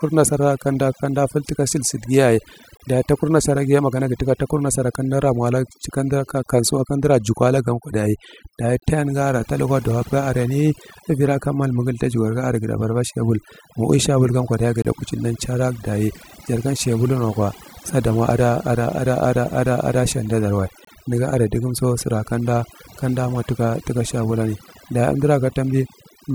nasara kam da fel tika bhel siddighiyaye, daye ta kur nsara ghiye ma ka gu tika takar nasara kam umdu lamo dagu kam suwa kan umdu lagu da ghiyaye kusiwa ka juk adagu gan daye, daye tagan ga arafa luko duhub garanni ivi ra ka mal mifle ta gugor ga are jata baraba shabul ma ga uwiye shabul jan ko daye guta kuchindan chirak daye jar gan shabulan wako sadamo ada ada ada shano da dar wa, nega are dugum si sir kam da mo tika shabulani daye umdira ka tambi